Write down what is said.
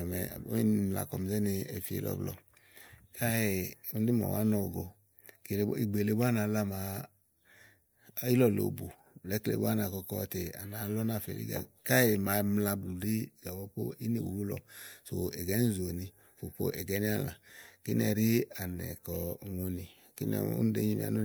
awèe úni mla kɔm zé ni ìfi lɔ iblɔ. Káèè úni ɖi màa ɔmi wànɔ òwo go kile búá, ìgbè le bùà na la màa ílɔ lèe òbù blɛ̀ɛ ikle búá na kɔkɔ tè à nàáá lɔ ú náa fè elíì gà káèè màa mla blù ɖí gàpòpò ínìwù lɔ. Sò ègà íìnzòòni fò po ègà ínìàlã, kíni ɛɖí à nɛ̀ kɔ ùŋonì, kíni ɛɖi ɔmi ɖòó bunyòo ni